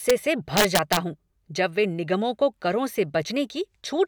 से भर जाता हूँ जब वे निगमों को करों से बचने की छूट